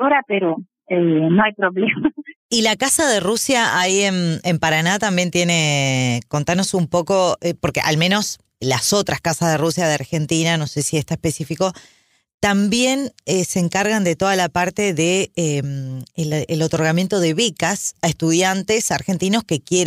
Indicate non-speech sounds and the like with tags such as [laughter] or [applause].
pero eh, no hay problema. [laughs] Y la Casa de Rusia ahí en, Paraná también tiene, contanos un poco, eh, porque al menos las otras casas de Rusia de Argentina, no sé si está específico, también eh, se encargan de toda la parte de em, el, otorgamiento de becas a estudiantes argentinos que quieran